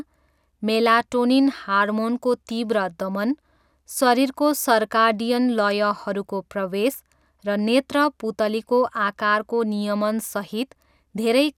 melatonin हर्मोनको तीव्र दमन, शरीरको सर्काडियन लयहरूको प्रवेश र नेत्र पुतलीको आकारको नियमनसहित धेरै